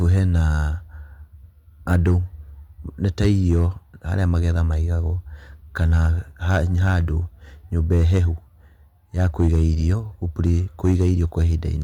hena andũ nĩ ta irio harĩa magetha maigagwo, kana handũ nyũmba hehu ya kũiga irio kũiga irio kwa ihinda